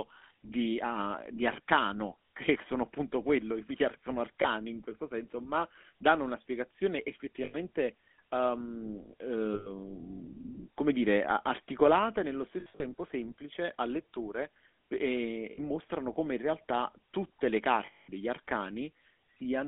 di, uh, di arcano che sono appunto quello, i sono arcani in questo senso, ma danno una spiegazione effettivamente, um, eh, come dire, articolata e nello stesso tempo semplice al lettore e, e, mostrano come in realtà tutte le carte degli arcani siano,